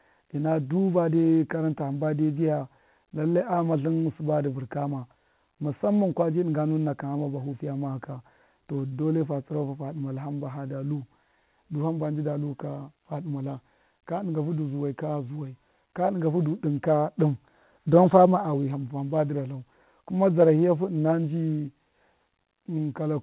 ṫna du bade kamer ta hamba de biya lallai a game tlṫn sṫba dṫ vṫrkama musamman kwa bṫ dṫnga nu nuna kṫn hama baho fiya mahi ka, to dole fa tsṫ rafu fa dṫmatla himba nji da lu ka fa dṫma tla ka dṫngahu fu du zuwai ka dṫnga fu du dṫnka dṫn don fama a wihan badṫ ratlau, kuna zdarahiya hu ṫna nji wachi